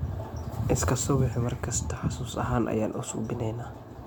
Iskasubix mar kista xasus ahan ayan uusubineynax.